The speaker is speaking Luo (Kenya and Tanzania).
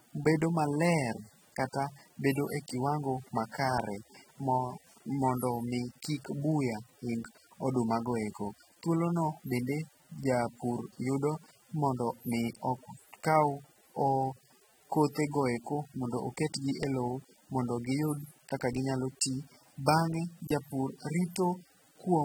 bedo maler kata bedo e kiwango makare mondo omi kik buya ing odumagoeko. Thuolono bende japur yudo mondo mi okaw kothegoeko mondo oketgi e lowo mondo giyud kaka ginyalo ti. Bang'e japur rito kuom